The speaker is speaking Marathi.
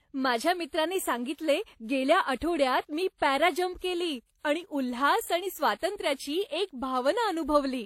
माझ्या मित्राने सांगितले, गेल्या आठवड्यात मी पॅराजंप केली आणि उल्हास आणि स्वातंत्र्याची एक भावना अनुभवली.